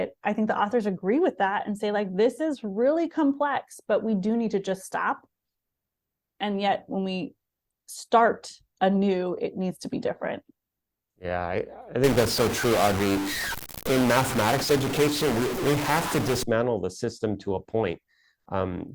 I think the authors agree with that and say like this is really complex, but we do need to just stop and yet when we start anew it needs to be different yeah i, I think that's so true audrey in mathematics education we we have to dismantle the system to a point um,